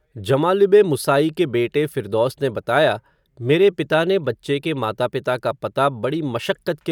जमालिब-ए-मुसाई के बेटे फ़िरदौस ने बताया, मेरे पिता ने बच्चे के माता-पिता का पता, बड़ी मशक्कत के